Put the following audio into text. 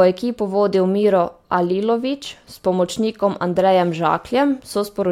ekipo vodil Miro Alilović s pomočnikom Andrejem Žakljem, so